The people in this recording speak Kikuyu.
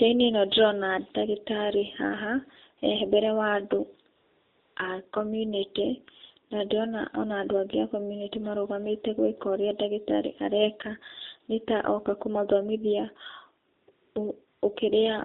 Mbica-inĩ ĩno ndĩrona ndagĩtarĩ haha e mbere wa andũ a community, na ndĩrona ona andũ angĩ a community marũgamĩte gwĩka ũrĩa ndagĩtarĩ areeka, nĩtaoka